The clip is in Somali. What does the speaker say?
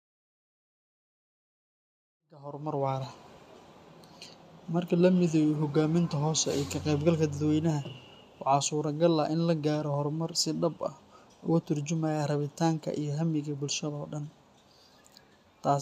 taasoo ah saldhigga horumar waara. Marka la mideeyo hoggaaminta hoose iyo ka qaybgalka dadweynaha, waxaa suuragal ah in la gaaro horumar si dhab ah uga tarjumaya rabitaanka iyo hammiga bulshada oo dhan. Taasi